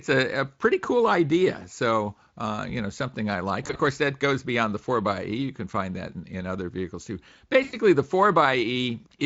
a, a, pretty cool idea. So, uh, you know, something I like. Of course, that goes beyond the 4xE. You can find that in, in other vehicles too. Basically, the 4xE